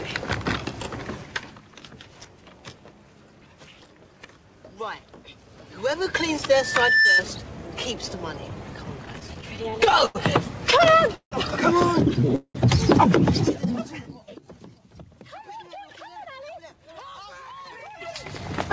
Right. Whoever cleans their side first keeps the money. Come on, Go! Come on! Come on! Come on, John! Come on, Alice! Oh, Alice!